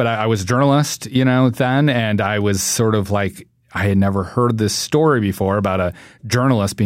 but I, I was a journalist, you know, then, and I was sort of like, I had never heard this story before about a journalist